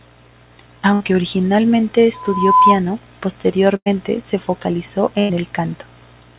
Aunque originalmente estudió piano, posteriormente se focalizó en el canto.